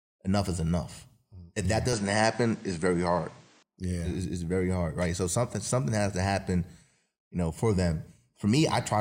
enough is enough. If that doesn't happen, it's very hard. Yeah, it's, it's very hard, right? So something something has to happen, you know, for them. For me, I try